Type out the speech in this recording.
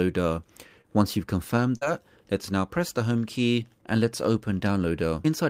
downloader. Once you've confirmed that, let's now press the home key and let's open downloader. Inside